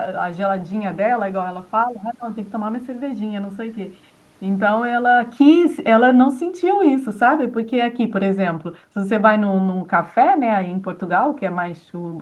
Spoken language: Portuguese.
a geladinha dela, igual ela fala, ah, não, tem que tomar minha cervejinha, não sei o quê. Então ela quis, ela não sentiu isso, sabe? Porque aqui, por exemplo, se você vai num, num café, né, aí em Portugal, que é mais o-